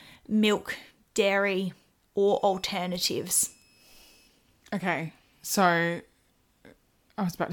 milk, dairy, or alternatives. Okay, so I was about